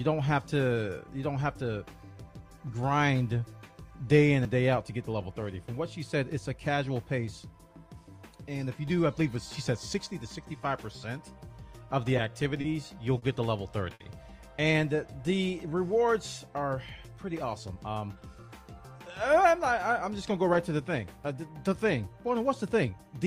don't have to you don't have to grind day in and day out to get to level 30. From what she said, it's a casual pace. And if you do, I believe she said 60 to 65 percent of the activities, you'll get to level 30. And the rewards are pretty awesome. Um, uh, I'm, not, I, am just gonna go right to the thing. Uh, the, the, thing. Well, what's the thing?